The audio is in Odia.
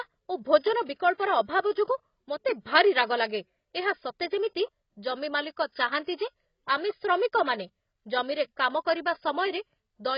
ଓ ଭୋଜନ ବିକଳ୍ପର ଅଭାବ ଯୋଗୁଁ ମୋତେ ଭାରି ରାଗ ଲାଗେ ଏହା ସତେ ଯେମିତି ଜମି ମାଲିକ ଚାହାଁନ୍ତି ଯେ ଆମେ ଶ୍ରମିକମାନେ ଜମିରେ କାମ କରିବା ସମୟରେ